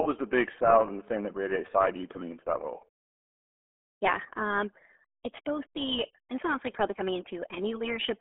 was the big sell and the thing that really excited you coming into that role? Yeah, um, it's both the it's honestly probably coming into any leadership